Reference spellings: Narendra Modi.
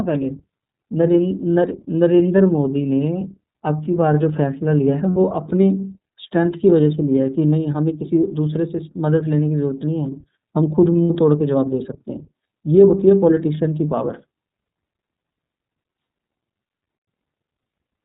पहले नरें, नर, नरेंद्र मोदी ने अब की बार जो फैसला लिया है वो अपने स्ट्रेंथ की वजह से लिया है कि नहीं हमें किसी दूसरे से मदद लेने की जरूरत नहीं है हम खुद मुंह तोड़ के जवाब दे सकते हैं ये होती है पॉलिटिशियन की पावर